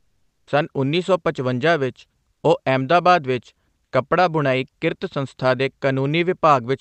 ਸੰਨ ਉੱਨੀ ਸੌ ਪਚਵੰਜਾ ਵਿੱਚ ਉਹ ਅਹਿਮਦਾਬਾਦ ਵਿੱਚ ਕੱਪੜਾ ਬੁਣਾਈ ਕਿਰਤ ਸੰਸਥਾ ਦੇ ਕਾਨੂੰਨੀ ਵਿਭਾਗ ਵਿੱਚ